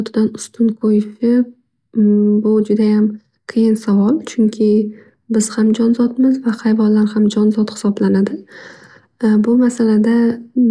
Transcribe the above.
hayotidan ustun qo'yishi umm bu judayam qiyin savol. Chunki biz ham jonzodmiz va hayvonlarham jonzod hisoblanadi. Bu masalada